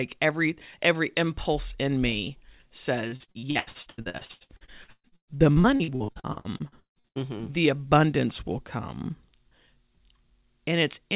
like every every impulse in me says yes to this, the money will come. Mm-hmm. The abundance will come. And it's